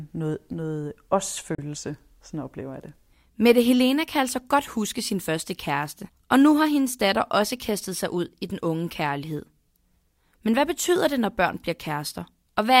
noget, noget os-følelse, sådan oplever jeg det. Mette Helena kan altså godt huske sin første kæreste, og nu har hendes datter også kastet sig ud i den unge kærlighed. Men hvad betyder det, når børn bliver kærester? Og hvad